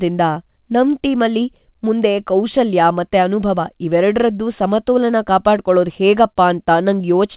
ನಮ್‌ ಟೀಮಲ್ಲಿ ಮುಂದೆ ಕೌಶಲ್ಯ ಮತ್ತೆ ಅನುಭವ ಇವೆರಡ್ರದ್ದೂ ಸಮತೋಲನ ಕಾಪಾಡ್ಕೊಳೋದ್ ಹೇಗಪ್ಪ ಅಂತ ನಂಗ್‌ ಯೋಚ್ನೆ